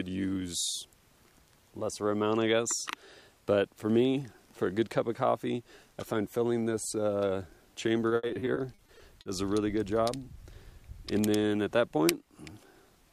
use lesser amount, I guess. But for me, for a good cup of coffee, I find filling this uh, chamber right here does a really good job. And then at that point,